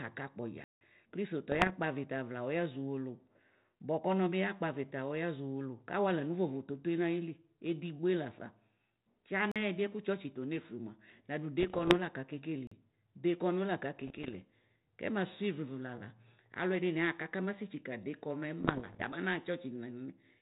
akpɔ dza kristotɔ yakpo avita vla ɔyazɔ ʋwdowʋ bɔkɔnɔ bi yakpɔ avita o ɔyazɔ ʋwolowʋ kawa lanʋ vovototoe nayili edigbo lafa tsʋ nɛdiɛ kʋ tsɔtsi tɔnefʋe mia nadʋ dekɔnʋ lakake. Kele dekɔnʋ lakakekeleɛ kɛ ma sʋivr alʋɛdini axa kaka matsi tsika dekɔnʋɛ mala yabanaxa tsɔtsi